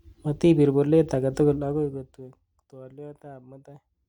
motibir boleet agetugul agoi kotwek twolyot ab mutai